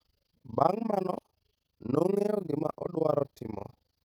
Bang’ mano, nong’eyo gima odwaro timo.